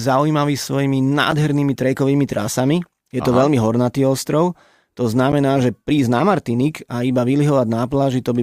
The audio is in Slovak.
zaujímavý svojimi nádhernými trekovými trasami. Je to Aha. veľmi hornatý ostrov. To znamená, že prísť na Martinik a iba vylihovať na pláži, to by